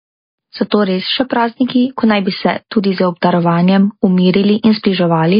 So to res še prazniki, ko naj bi se, tudi z obdarovanjem, umirili in zbliževali?